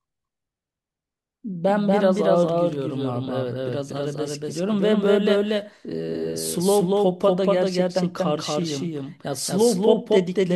Ben biraz ağır giriyorum abi. Evet, biraz arabesk giriyorum ve böyle e, slow pop'a da gerçekten karşıyım. Ya slow pop